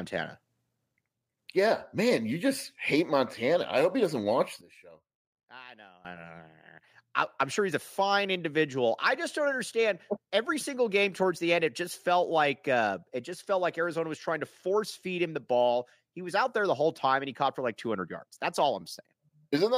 Montana? Yeah, man, you just hate Montana. I hope he doesn't watch this show. I know, I know. I, am sure he's a fine individual. I just don't understand. Every single game towards the end, it just felt like uh, it just felt like Arizona was trying to force feed him the ball. He was out there the whole time, and he caught for like 200 yards. That's all I'm saying. Isn't that